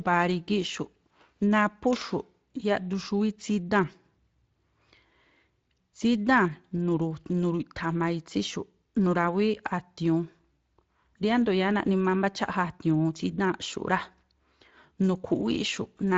júba̱a rígíꞌxu̱ꞌ, naphúxu̱ꞌ yaꞌduun xúwíꞌ tsídáa̱n. Tsídáa̱n, nu̱ru̱, nu̱ri̱ꞌtha̱ jma̱ itsíxu̱ꞌ, nu̱rawíí a̱tiu̱un, riándo̱ yáá naꞌni má mbá cháꞌja a̱tiu̱un tsídáa̱nꞌxu̱ꞌ rá. Nu̱khu̱ꞌwíꞌxu̱ꞌ náa̱